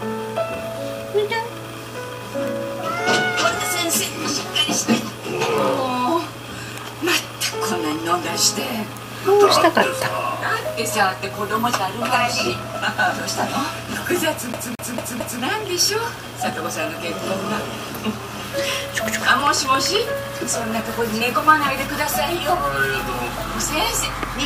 してどうしたかったさって子供じゃあるまいしどうしたの複雑なんでしょ里子さんの結婚あもしもしそんなとこに寝込まないでくださいよ先生2